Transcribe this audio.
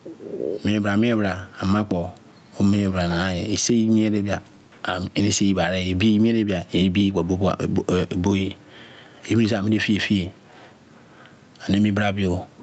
nwen bra mien bra sei mei ena bra ye ebi miene ba ya ebi kpo bo ye-bo sei ene fi-ye-fi ye emi bra bo,